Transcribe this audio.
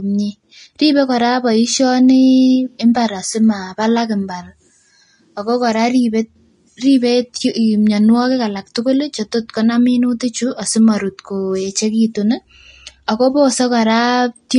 komie. Ribe kora boisioni mbar asimabalak mbar ako kora ribe mionwogik alak tugul chetotkonam minutik chu asimorut koeechekitun ih akobose kora